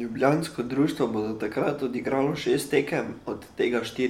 Ljubljansko društvo bo do takrat odigralo šest tekem, od tega štiri